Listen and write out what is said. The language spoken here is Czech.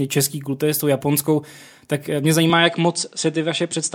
český kultury s tou japonskou, tak eh, mě zajímá, jak moc se ty vaše představy